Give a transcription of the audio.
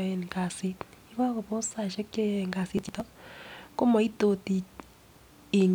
kasit, yekokobos saishek cheyoe kasit chito komoite ot